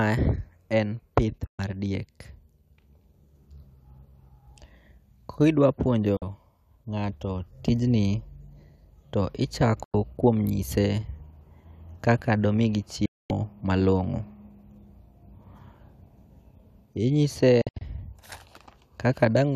en pith mar diek, kidwapuonjo nga'to tijni to ichako kuom nyise kaka domigi chiemo malongo', inyise kaka dang'